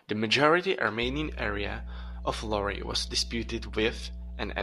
The majority-Armenian area of Lori was disputed with and